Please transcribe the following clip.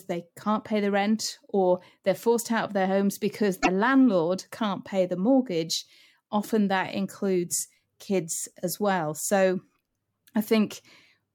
they can't pay the rent, or they're forced out of their homes because their landlord can't pay the mortgage, often that includes kids as well. So I think